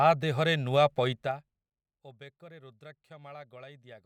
ତା' ଦେହରେ ନୂଆ ପଇତା, ଓ ବେକରେ ରୁଦ୍ରାକ୍ଷମାଳା ଗଳାଇ ଦିଆଗଲା